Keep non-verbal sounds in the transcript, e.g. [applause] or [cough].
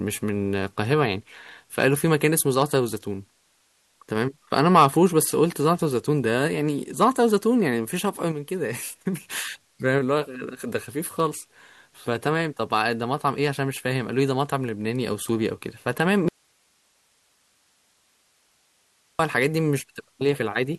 مش من القاهره يعني فقالوا في مكان اسمه زعتر وزيتون تمام فانا ما اعرفوش بس قلت زعتر زيتون ده يعني زعتر زيتون يعني مفيش افقر من كده [laughs] يعني فاهم اللي هو ده خفيف خالص فتمام طب ع- ده مطعم ايه عشان مش فاهم قالوا لي ده مطعم لبناني او سوري او كده فتمام ماشي الحاجات دي مش بتبقى غاليه في العادي